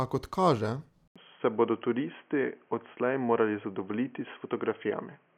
A, kot kaže, se bodo turisti odslej morali zadovoljiti s fotografijami.